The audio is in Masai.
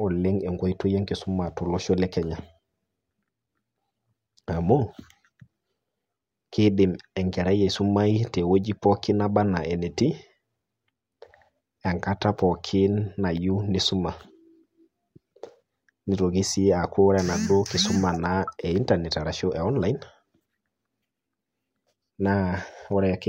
nkoitoi enkisuma tolosho lekenya ,amu keidim enkerai aisumayu teweji pookin naba enaa enatii enkata pookin nayieu neisuma. nitoki naa aku ore enaduo keisuma e internet ashu online, naa ore ake